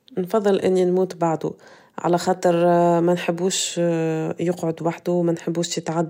نفضل اني نموت بعدو على خاطر منحبوش يقعد وحدو منحبوش يتعدى